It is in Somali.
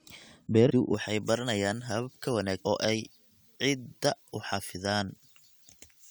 Beeraleydu waxay baranayaan habab ka wanaagsan oo ay ciidda u xafidaan.